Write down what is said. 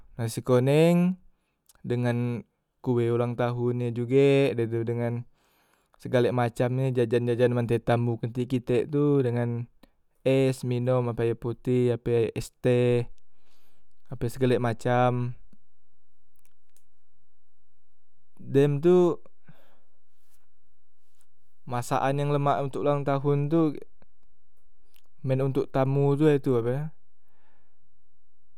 nase koneng dengan kue ulang tahon nye juge de tu dengan segale macam nye jajan- jajan men te tambo kenti kite tu dengan es, minom, ape ayo putih, ape es teh ape segale macam, dem tu masakan yang lemak untok ulang tahon tu men untok tamu tu he tu ape